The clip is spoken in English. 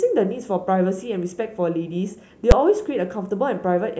the needs for privacy and respect for ladies they always create a comfortable and private